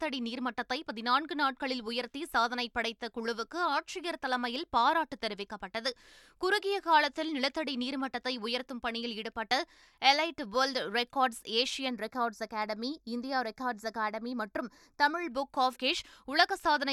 நீர்மட்டத்தை பதினான்கு நாட்களில் உயர்த்தி சாதனை படைத்த குழுவுக்கு ஆட்சியர் தலைமையில் பாராட்டு தெரிவிக்கப்பட்டது குறுகிய காலத்தில் நிலத்தடி நீர்மட்டத்தை உயர்த்தும் பணியில் ஈடுபட்ட Elite World Records Asian Records Academy India Records Academy மற்றும் தமிழ் புக் ஆஃப் முருகேஷ் உலக சாதனை